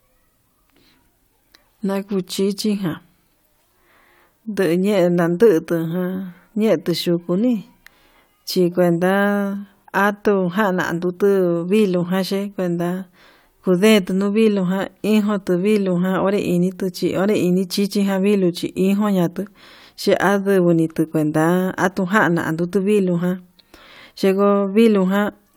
Nakuchichiján nduñe ndandutu ján, ñetuyukuni chi kuanta atu janandutu ndu viluu já che kuenta ndutuu nduviluu ijo tuu viluu ján onre initu chí onre chí inichichi javii, luchi iin kuñatu chi andunguu niku tu kuenta'a atujan na atuu viluu ján, yenguo viluu ján